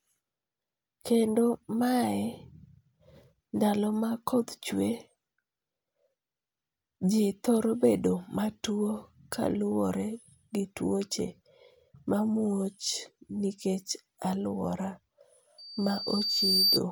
kendo mae ndalo ma koth chwe ji thoro bedo matwo kaluore gi tuoche mamuoch nikech aluora ma ochido,